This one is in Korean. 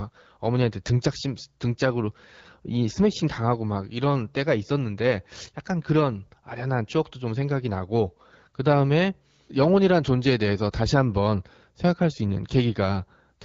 막 어머니한테 등짝 심, 등짝으로 이 스매싱 당하고 막 이런 때가 있었는데 약간 그런 아련한 추억도 좀 생각이 나고 그 다음에 영혼이란 존재에 대해서 다시 한번 생각할 수 있는 계기가